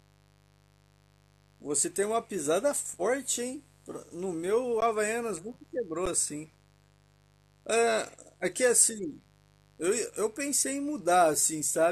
você tem uma pisada forte, hein? Pro- No meu Havaianas nunca quebrou assim. Ah, aqui assim, eu, eu pensei em mudar assim, sabe?